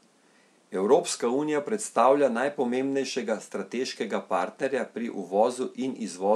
Evropska unija predstavlja najpomembnejšega strateškega partnerja pri uvozu in izvozu